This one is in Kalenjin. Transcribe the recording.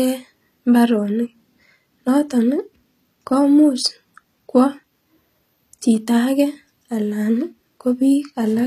imbaronik noton iih komuch kwo chito age anan ko biik alak